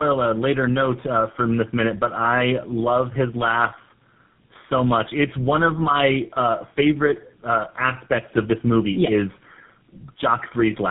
spoil a later note uh, from this minute, but I love his laugh so much. It's one of my uh, favorite uh, aspects of this movie yes. is Jock Three's